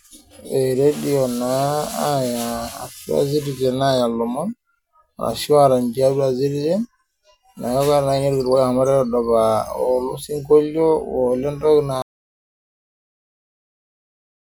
eredioo naa aa e Citizen aaya ilomon ashu aarany tiatua Citizen, neeku eeta ake ninye orkilikuai oshomoita aitudutaa tiatua Citizen aa olo singolio aa olentoki nara